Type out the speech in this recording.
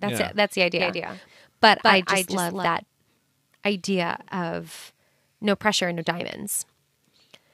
That's yeah. it. That's the idea. But I just love that idea of no pressure, no diamonds,